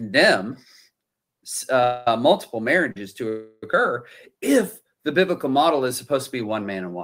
condemn uh, multiple marriages to occur if the biblical model is supposed to be one man and one